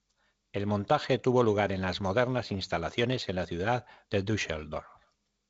El montaje tuvo lugar en las modernas instalaciones en la ciudad de Düsseldorf.